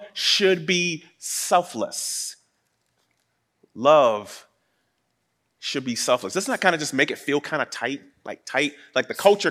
should be selfless. Love should be selfless. Doesn't that kind of just make it feel kind of tight? Like tight, like the culture